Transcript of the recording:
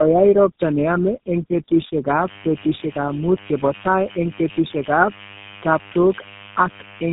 Oyai ropta ne yamei eng' peetuusyegap peetuusyek muut che po tai eng' peetuusyegap taaptook ak eng'